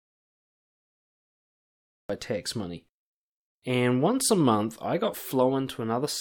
by tax money. And once a month, I got flown to another